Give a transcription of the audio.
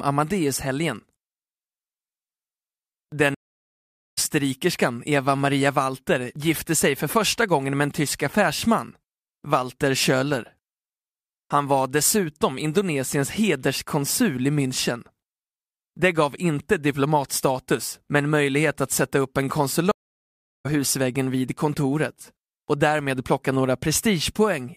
Amadeushelgen. Den österrikerskan Eva Maria Walter gifte sig för första gången med en tysk affärsman, Walter Schöler. Han var dessutom Indonesiens hederskonsul i München. Det gav inte diplomatstatus, men möjlighet att sätta upp en konsulatsskylt husväggen vid kontoret och därmed plocka några prestigepoäng